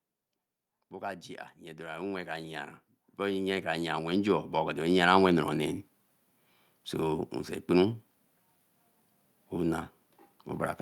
oka jier okun nwen kra yenra nyen kra yea wenju so nyeara wen odara onea nsunkpiro ona obari